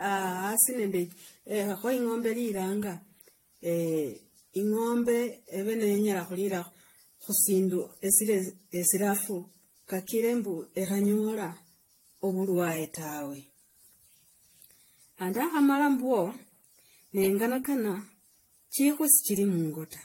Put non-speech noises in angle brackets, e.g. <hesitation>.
aah hasi nende, kho ing’ombe iliranga. ing’ombe eve nyela khulira esindu esile silafu kakire ombu iranyola ovelwalwe tawe. <hesitation> ndakhamala mbwo nenganakana chikwi sichili mungo